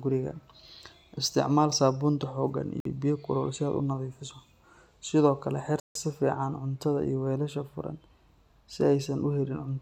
guriga. Isticmaal saabuunta xooggan iyo biyo kulul si aad u nadiifiso. Sidoo kale, xir si fiican cuntada iyo weelasha furan si aysan u helin cunto